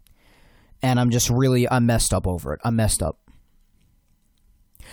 And I'm just really, I'm messed up over it. I'm messed up.